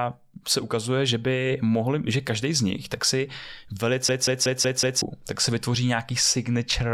se ukazuje, že by mohli, že každý z nich tak si velice věku tak se vytvoří nějaký signature